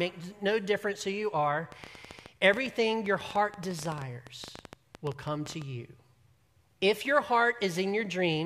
make no difference who you are, everything your heart desires will come to you. If your heart is in your dreams,